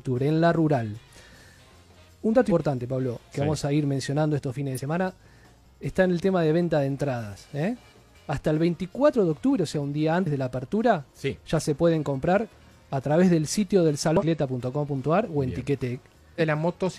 octubre en la rural. Un dato importante, Pablo, que vamos a ir mencionando estos fines de semana, está en el tema de venta de entradas. ¿eh? Hasta el 24 de octubre, o sea, un día antes de la apertura, ya se pueden comprar a través del sitio del salón, salondelamotocicleta.com.ar o en Tiketec. de la